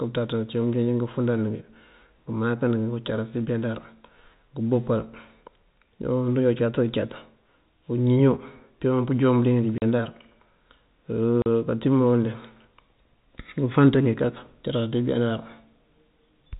aci unwacu ngëëfúndand mëëŋal kënjá woko cátaţ bëëyandar, umboopal umëënţúwun mëëŋal këënjá oko kacátá këcátá, uñiñu peewun pënjon námbëëyandar kátim uwël, ngëëfanta ngiinkak cáraţ bëëyandar.